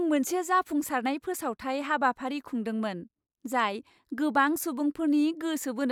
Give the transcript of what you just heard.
मोनसे जाफुंसारनाय फोसावथाय हाबाफारि खुंदोंमोन, जाय गोबां सुबुंफोरनि गोसो बोनो